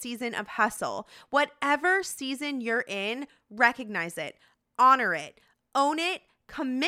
season of hustle. Whatever season you're in, recognize it, honor it, own it, commit